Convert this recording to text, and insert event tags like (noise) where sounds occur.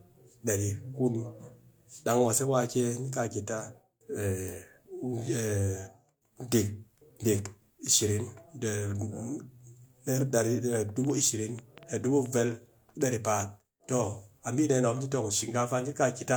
dari nkun, dang mwase wake ni kaa ki ta (hesitation) ɗik, ɗik ishirin, (hesitation) dubu ashirin dubu vel ku dari paat, toh a mbi ɗee ni mop ni tong shinkafa ni ka ki ta,